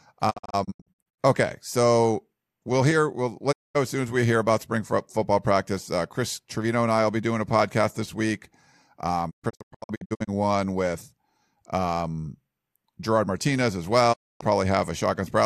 Um, okay, so we'll hear we'll let know as soon as we hear about spring football practice. Uh, Chris Trevino and I will be doing a podcast this week. Um, Chris will probably be doing one with um, Gerard Martinez as well. probably have a Shotgun Spratling